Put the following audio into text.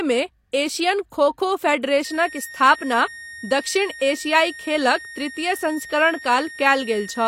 मे, एशियन खो खो फेडरेशनक स्थापना दक्षिण एशियाइ खेलक तृतीय संस्करण काल कयल गेल छल।